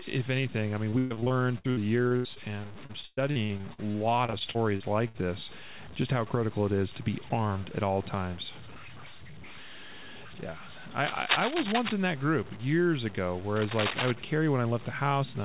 if anything, I mean, we have learned through the years and from studying a lot of stories like this just how critical it is to be armed at all times. Yeah, I, I, I was once in that group years ago, whereas like I would carry when I left the house, and